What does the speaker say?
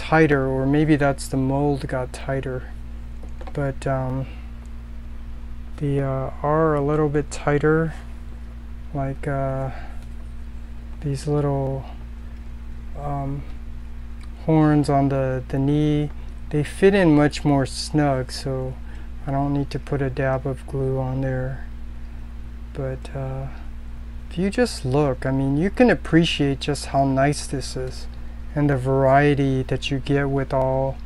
tighter, or maybe that's the mold got tighter. But, um, the uh, are a little bit tighter like uh, these little um, horns on the, the knee they fit in much more snug so I don't need to put a dab of glue on there but uh, if you just look I mean you can appreciate just how nice this is and the variety that you get with all